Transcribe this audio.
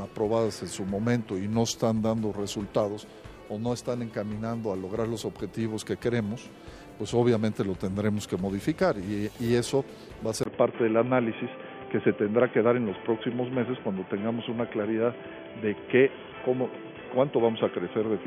aprobadas en su momento y no están dando resultados o no están encaminando a lograr los objetivos que queremos, pues obviamente lo tendremos que modificar y, eso va a ser parte del análisis que se tendrá que dar en los próximos meses cuando tengamos una claridad de qué, cómo, cuánto vamos a crecer